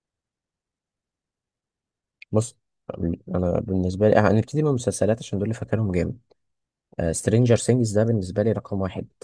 بص انا بالنسبه لي هنبتدي من المسلسلات عشان دول اللي فاكرهم جامد سترينجر سينجز ده بالنسبه لي رقم واحد